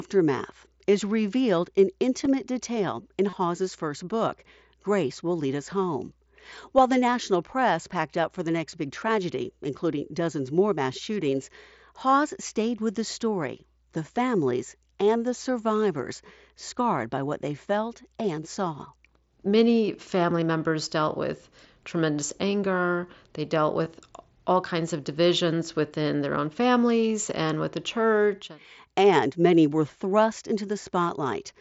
aftermath, is revealed in intimate detail in Hawes's first book, Grace Will Lead Us Home. While the national press packed up for the next big tragedy, including dozens more mass shootings, Hawes stayed with the story the families, and the survivors scarred by what they felt and saw. Many family members dealt with tremendous anger. They dealt with all kinds of divisions within their own families and with the church. And many were thrust into the spotlight,